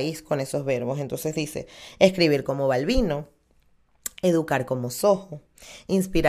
país con esos verbos. Entonces dice, escribir como Balbino, educar como Sojo, inspirar